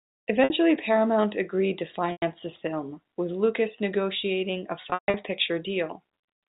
Eventually Paramount agreed to finance the film, with Lucas negotiating a five-picture deal.